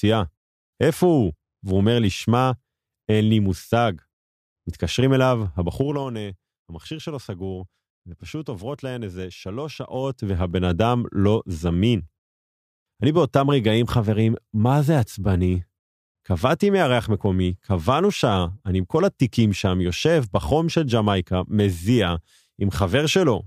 איפה הוא? והוא אומר לי, שמע, אין לי מושג. מתקשרים אליו, הבחור לא עונה, המכשיר שלו סגור, ופשוט עוברות להן איזה שלוש שעות והבן אדם לא זמין. אני באותם רגעים, חברים, מה זה עצבני? קבעתי מארח מקומי, קבענו שעה, אני עם כל התיקים שם, יושב בחום של ג'מייקה, מזיע, עם חבר שלו,